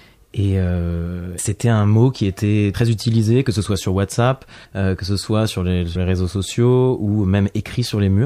Euh, c'était un mot qui était très utilisé, que ce soit sur WhatsApp, euh, que ce soit sur les, sur les, réseaux sociaux ou même écrit sur les murs.